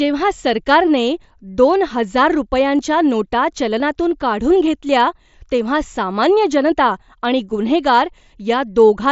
जेव्हा सरकारने दोन हजार रुपयांच्या नोटा चलनातून काढून घेतल्या तेव्हा सामान्य जनता आणि गुन्हेगार या दोघांनाही